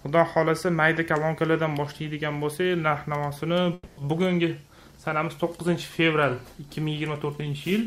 xudo xohlasa mayda kolonkalardan boshlaydigan bo'lsak narx navosini bugungi sanamiz to'qqizinchi fevral ikki ming yigirma to'rtinchi yil